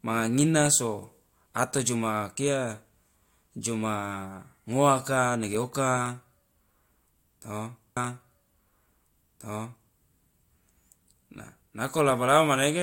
manga ngina so ato jomakia joma ngoaka nege oka to na nako laba laba manege